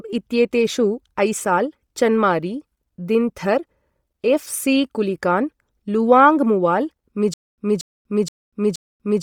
इत्येतेषु Aizawl, Chanmari, Dinthar, F C Kulikawn, Luangmual, annexe,